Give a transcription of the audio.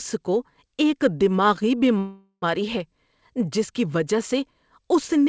اس کو ایک دماغی بیماری ہے جس کی وجہ سے اس